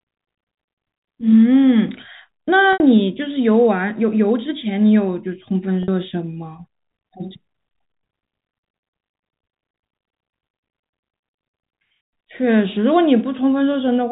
嗯，那你就是游完游游之前，你有就充分热身吗？确实，如果你不充分热身的